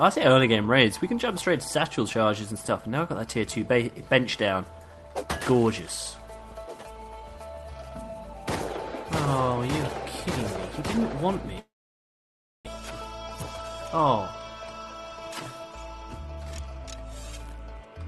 I say early game raids, we can jump straight to satchel charges and stuff. And now I've got that tier 2 bench down. Gorgeous. Oh, you're kidding me. He didn't want me, Oh.